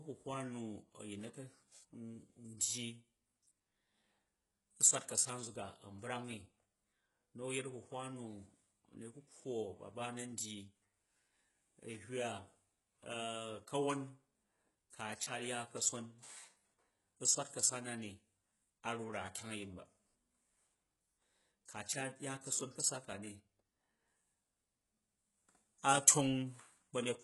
a̱huhwa nu a̱yin na ka ndyi u̱ swat ka̱sa nzuk a a̱n brang i nu a̱ yet a̱ huhwa mu wani a̱kukkwo baba na̱ ndyi a̱ hywa ka̱won ka cat ya ka̱son u̱ swar ka̱sa nani a̱ rai ra kyang a̱yin ba ka cat ya ka̱son a̱ ka̱sa ka ni a̱ tyong ba̱nekkwo